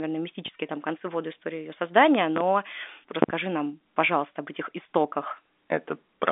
наверное, мистическая, там концы воды истории ее создания, но расскажи нам, пожалуйста, об этих истоках. Это